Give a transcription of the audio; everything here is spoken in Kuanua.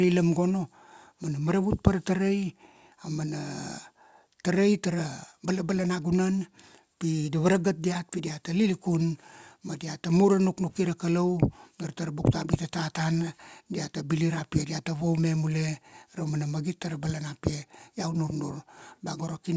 gireilam gono, ma na maravut pa ra tarai, aumana tarai tara balabala na guna. Pi da varagat diat pi daiata lilikun, ma diata mur ra nuknuki ra Kalau, dar tara buktabu i tata tana, diata bili ra pia, diata vaume mule ra umana magit tara balana pia, iau nurnur ba go ra kini